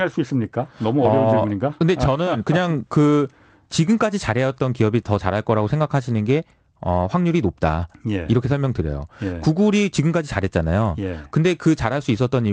할 수 있습니까? 너무 어려운 어, 질문인가? 근데 저는 그냥 그 지금까지 잘해왔던 기업이 더 잘할 거라고 생각하시는 게 어, 확률이 높다. 예. 이렇게 설명드려요. 예. 구글이 지금까지 잘했잖아요. 예. 근데 그 잘할 수 있었던